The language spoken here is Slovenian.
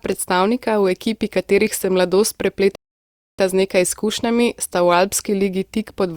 predstavnika, v ekipi katerih se mladost prepleta z nekaj izkušnjami, sta v Alpski ligi tik pod